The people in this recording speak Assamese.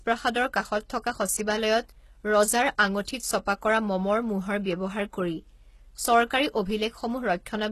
ৰাজপ্ৰসাদৰ কাষত থকা সচিবালয়ত ৰজাৰ আঙঠিত ছপা কৰা মমৰ মোহৰ ব্যৱহাৰ কৰি চৰকাৰী অভিলেখসমূহ ৰক্ষণাবেক্ষণ